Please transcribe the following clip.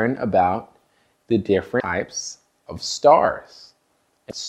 about the different types of stars